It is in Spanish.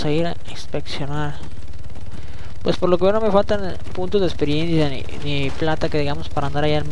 a ir a inspeccionar. Pues por lo que veo no me faltan puntos de experiencia ni, plata que digamos para andar allá en